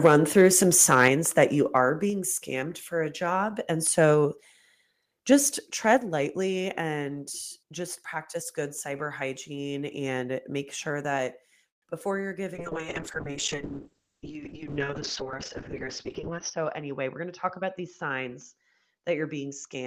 run through some signs that you are being scammed for a job. And so, just tread lightly and just practice good cyber hygiene and make sure that before you're giving away information, you you know the source of who you're speaking with. So anyway, we're going to talk about these signs that you're being scammed.